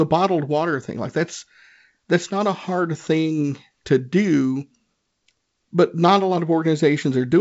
the bottled water thing, like that's that's not a hard thing to do but not a lot of organizations are doing